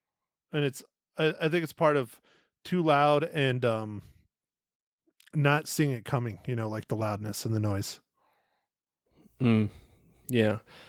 And it's I, I think it's part of too loud and um not seeing it coming, you know, like the loudness and the noise. Mm, yeah.